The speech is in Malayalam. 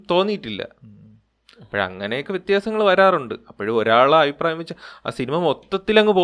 തോന്നിയിട്ടില്ല അപ്പോഴങ്ങനെയൊക്കെ വ്യത്യാസങ്ങൾ വരാറുണ്ട് അപ്പോഴും ഒരാളെ അഭിപ്രായം വെച്ചാൽ ആ സിനിമ മൊത്തത്തിൽ അങ്ങ്